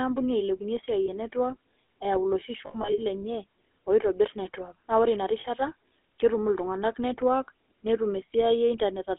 inaampuni ailepunyie esiai e network eeu iloshi shumai lenye oitobir network naa ore inarishata ketum iltunganak network netum esiai e internet